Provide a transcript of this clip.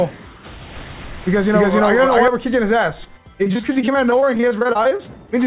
Because, you know, I gotta know why we're kicking his ass. just because he came out of nowhere and he has red eyes? Means